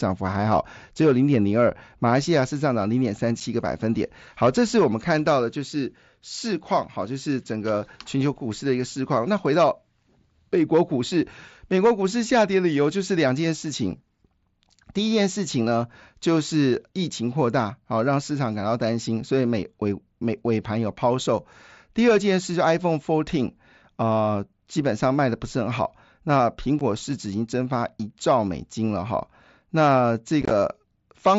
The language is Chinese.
涨幅还好，只有零点零二。马来西亚是上涨零点三七个百分点。好，这是我们看到的就是市况，好，就是整个全球股市的一个市况。那回到美国股市，美国股市下跌的理由就是两件事情。第一件事情呢，就是疫情扩大，好让市场感到担心，所以美尾尾尾盘有抛售。第二件事就 iPhone fourteen，啊，基本上卖的不是很好。那苹果市值已经蒸发一兆美金了哈。那这个方